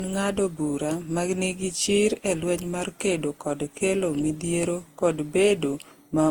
ng’ado bura ma nigi chir e lweny mar kedo kod kelo midhiero kod bedo